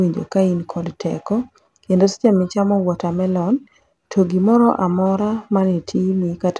winjo ka in kod teko. Kendo seche michamo watermelon, to gimoro amora mane timi kata